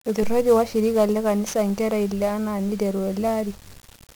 Eituraitie washiriki le kanisa nkera ile enaa neiteru ele aari